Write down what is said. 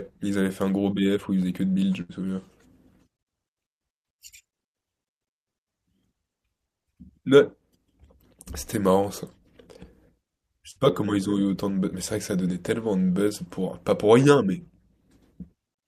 ils avaient fait un gros BF où ils faisaient que de build, je me souviens. Ouais, c'était marrant, ça. Je sais pas comment ils ont eu autant de buzz, mais c'est vrai que ça donnait tellement de buzz pour... Pas pour rien, mais...